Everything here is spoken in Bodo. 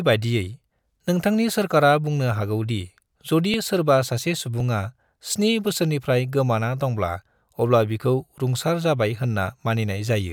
बादियै, नोंथांनि सोरकारआ बुंनो हागौ दि जदि सोरबा सासे सुबुङा स्नि बोसोरनिफ्राय गोमाना दंब्ला अब्ला बिखौ रुंसार जाबाय होनना मानिनाय जायो।